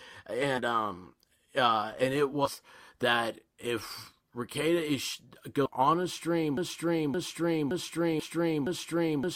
and um, uh, and it was that if Rekieta is goes on a stream